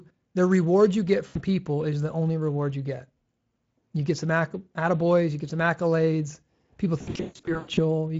the reward you get from people is the only reward you get. You get some attaboys, you get some accolades, People think you're spiritual. You